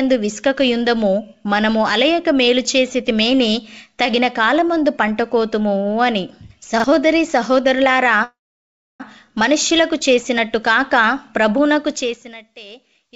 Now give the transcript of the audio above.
ఎందు యుందము మనము అలయక మేలు మేని తగిన కాలమందు పంట కోతుము అని సహోదరి సహోదరులారా మనుష్యులకు చేసినట్టు కాక ప్రభువునకు చేసినట్టే